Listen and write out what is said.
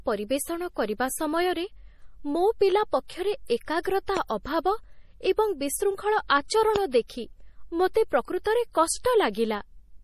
ପରିବେଷଣ କରିବା ସମୟରେ, ମୋ ପିଲା ପକ୍ଷରେ ଏକାଗ୍ରତା ଅଭାବ ଏବଂ ବିଶୃଙ୍ଖଳ ଆଚରଣ ଦେଖି ମୋତେ ପ୍ରକୃତରେ କଷ୍ଟ ଲାଗିଲା।